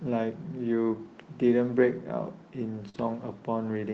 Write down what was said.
like you didn't break out in song upon reading